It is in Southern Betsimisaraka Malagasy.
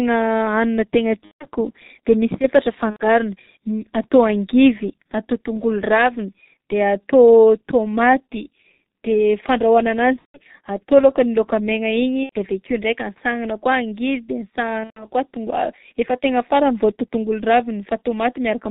tegna hanina tegna tiako de misy efatra fangarony: m- atao angivy, atao tongolo raviny de atao tômaty. De fandrahoana ananzy atao alohaka ny laoka maigna igny de avy akeo ndraika ansanana koa angivy de ansanana koa tongo- efa tegna farany vao atao tongolo raviny fa tômaty miaraka